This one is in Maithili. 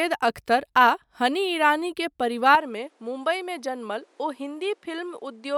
अख्तर आ हनी ईरानी के परिवारमे मुंबईमे जनमल ओ हिन्दी फिल्म उद्योगक